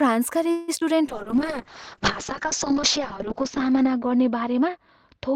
फ्रान्सका रेस्टुरेन्टहरूमा भाषाका समस्याहरूको सामना गर्ने बारेमा